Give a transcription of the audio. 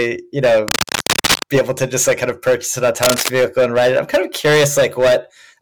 you know, be able to just like kind of purchase an autonomous vehicle and ride it. I'm kind of curious, like what